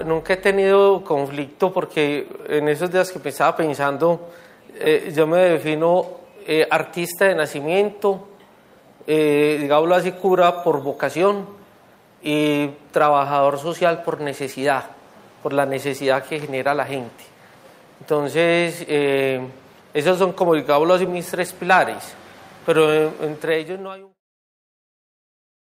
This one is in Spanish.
Nunca he tenido conflicto porque en esos días que pensaba pensando, eh, yo me defino eh, artista de nacimiento, eh, así, cura por vocación y trabajador social por necesidad, por la necesidad que genera la gente. Entonces, eh, esos son como digamos los mis tres pilares, pero eh, entre ellos no hay un conflicto,